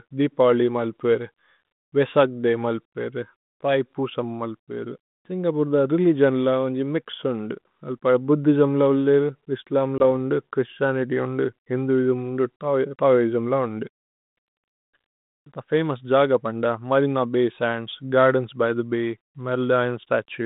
ദീപവലി। അലിപിരകുല് Vesak day മലിപിരകുല് Thaipusam. മലിപിരകുല് Singapore ദു രേലിഗിഓന് ല വന്ഛി। മിക്സ് ഓന്ദു അല്പ ബുദ്ധിസ്മ് ല ഓന്ദു ഇസ്ലമ് ല ഓന്ദു। ഛ്ഹ്രിസ്തിഅനിത്യ് ഓന്ദു ഹിന്ദുഇസ്മ് ഓന്ദു തഓഇസ്മ് ല। ഓന്ദു അല്ത ഫമോഉസ ജഗ പന്ദ Marina Bay. Sands Gardens by the Bay Merlion statue.